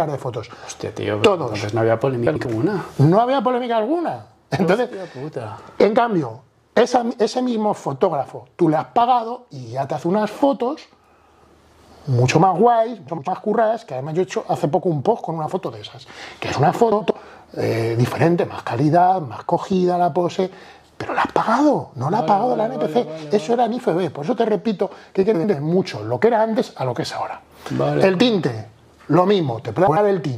de fotos. Hostia, tío. Pues todos. Entonces no había polémica alguna. No había polémica alguna. Entonces, en cambio, ese mismo fotógrafo, tú le has pagado y ya te hace unas fotos mucho más guays, mucho más curradas, que además yo he hecho hace poco un post con una foto de esas, que es una foto eh, diferente, más calidad, más cogida la pose, pero la has pagado, no la ha pagado la NPC. eso era en IFB. Por eso te repito que hay que entender mucho lo que era antes a lo que es ahora. El tinte, lo mismo, te puede dar el